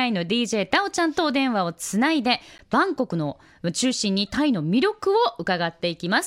の DJ タオちゃんとお電話をつないでバンコクの中心にタイの魅力を伺っていきま